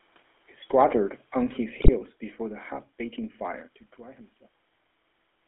He squatted on his heels before the hot baking-fire to dry himself.